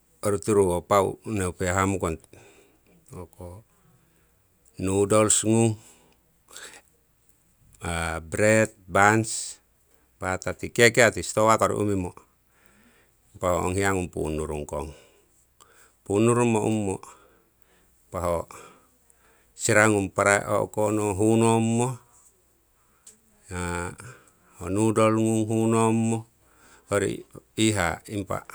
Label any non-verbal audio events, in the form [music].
orutiru ho pau neu pe hamukong ho noodles ngung, [hesitation] bread, buns, tii kiakia' tii stowa kori umimo ho ong hiya ngung punnurung kong. Punnurumo umumo impa ho sira ngung parai o'ko hunnommo, [hesitation] ho noodle ngung hunnomo hoyori iihaa impa